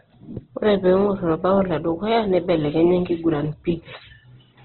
Ore pengor orbao ledukuya, neibelekenya enkiguran pii.